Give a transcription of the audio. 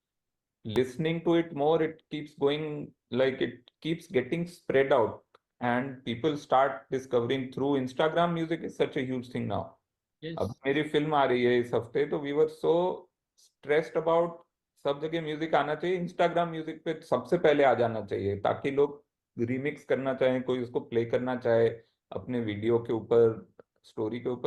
listening to it more, it keeps going, like it keeps getting spread out and people start discovering through Instagram music is such a huge thing now. Yes. अब मेरी फिल्म आ रही है इस हफ्ते तो we were so stressed about सब जगह म्यूजिक आना चाहिए इंस्टाग्राम म्यूजिक पे सबसे पहले आ जाना चाहिए ताकि लोग रीमिक्स करना चाहे कोई उसको प्ले करना चाहे अपने वीडियो के ऊपर स्टोरी के ऊपर